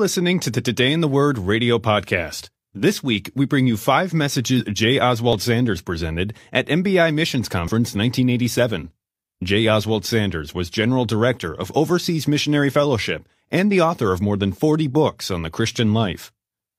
listening to the Today in the Word radio podcast. This week, we bring you five messages J. Oswald Sanders presented at MBI Missions Conference 1987. J. Oswald Sanders was General Director of Overseas Missionary Fellowship and the author of more than 40 books on the Christian life.